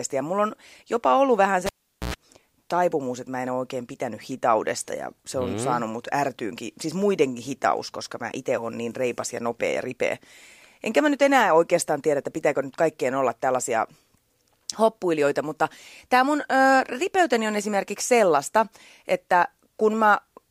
Ja mulla on jopa ollut vähän taipumus, että mä en ole oikein pitänyt hitaudesta ja se on mm. saanut mut ärtyynkin, siis muidenkin hitaus, koska mä itse on niin reipas ja nopea ja ripeä. Enkä mä nyt enää oikeastaan tiedä, että pitääkö nyt kaikkien olla tällaisia hoppuilijoita, mutta tämä mun ö, ripeyteni on esimerkiksi sellaista, että kun mä